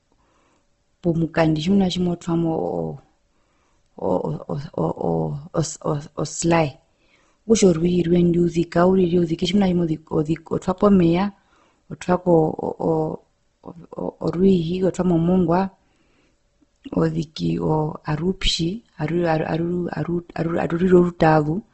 pomukandi tjimuna tjimotwamo oo oo oo oo oo oslaae okutja orwiihi rweendwi uzika uriri oziki tjimuna tjimoziki oziki otwapo meya otwako oo orwiihi otwamo mongwa oziki oo arupyi aru aru aru aru aru arurire orutaazu